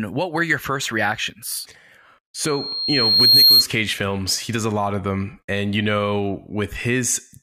what were your first reactions? So, you know, with Nicolas Cage films, he does a lot of them. And, you know, with his